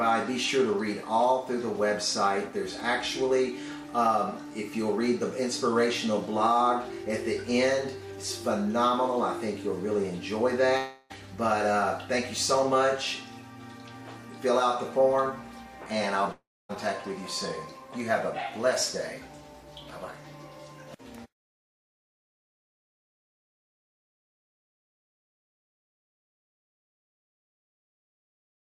by. Be sure to read all through the website. There's actually, um, if you'll read the inspirational blog at the end, it's phenomenal. I think you'll really enjoy that. But uh, thank you so much. Fill out the form, and I'll contact with you soon. You have a blessed day. Bye-bye.